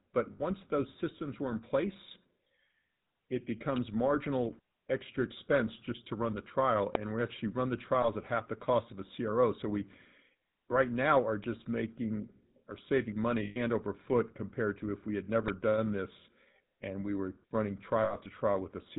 but once those systems were in place, it becomes marginal extra expense just to run the trial. And we actually run the trials at half the cost of a CRO. So we right now are just making are saving money hand over foot compared to if we had never done this and we were running trial after trial with the